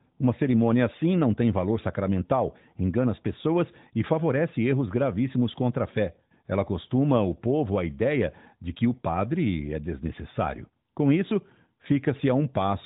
Uma cerimônia assim não tem valor sacramental, engana as pessoas e favorece erros gravíssimos contra a fé. Ela costuma o povo à ideia de que o padre é desnecessário. Com isso, fica-se a um passo